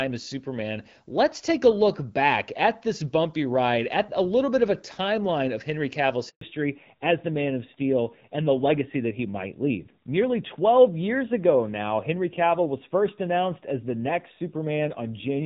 as Superman, let's take a look back at this bumpy ride, at a little bit of a timeline of Henry Cavill's history as the Man of Steel and the legacy that he might leave. Nearly 12 years ago now, Henry Cavill was first announced as the next Superman on January